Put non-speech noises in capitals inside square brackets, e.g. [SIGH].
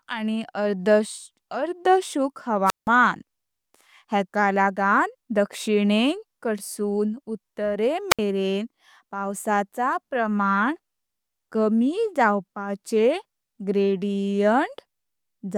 आनी अर्दशुक [HESITATION] हवामान, हेका लागण दक्षिणेक कडसुन उत्तरें मरेन पावसाचा प्रमाण कमी जावपाचे ग्रेडिएंट